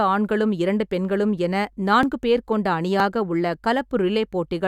ஆண்களும் இரண்டு பெண்களும் என நான்கு பேர் கொண்ட அணியாக உள்ள கலப்பு ரிலே போட்டிகள்